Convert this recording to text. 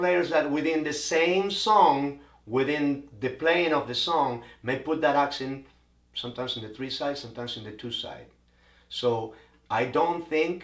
players that within the same song, within the playing of the song, may put that accent sometimes in the three side, sometimes in the two side. So I don't think